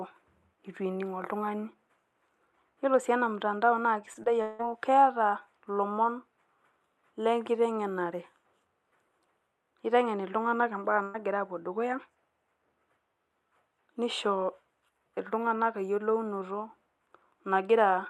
itu ining' oltung'ani. Iyiolo sii ena mtandao kesidai keeta ilomon lenkiteng'enare, kiteng'en iltung'anak mbaa nagira aapuo dukuya nisho iltung'anak eyolounoto nagira